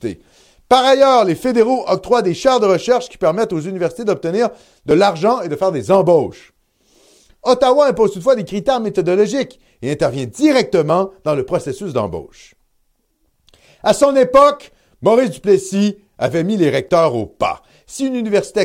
Par ailleurs, les fédéraux octroient des chars de recherche qui permettent aux universités d'obtenir de l'argent et de faire des embauches. Ottawa impose toutefois des critères méthodologiques et intervient directement dans le processus d'embauche. À son époque, Maurice Duplessis avait mis les recteurs au pas. Si une université